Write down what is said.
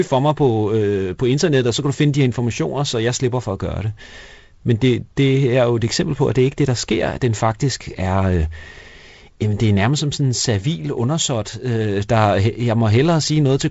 for mig på, øh, på internettet, og så kan du finde de informationer, så jeg slipper for at gøre det. Men det, det er jo et eksempel på, at det er ikke det, der sker, den faktisk er... Øh, Jamen, det er nærmest som sådan en servil undersåt, øh, der, jeg må hellere sige noget til